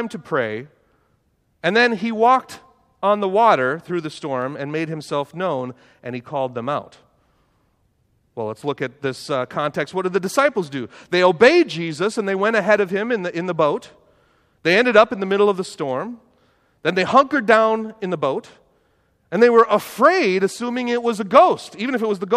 to pray. And then he walked on the water through the storm and made himself known, and he called them out. Well, let's look at this uh, context. What did the disciples do? They obeyed Jesus and they went ahead of him in the, in the boat. They ended up in the middle of the storm. Then they hunkered down in the boat and they were afraid, assuming it was a ghost, even if it was the